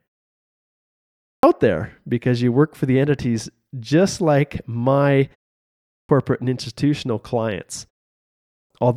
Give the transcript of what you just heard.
out there because you work for the entities just like my corporate and institutional clients. although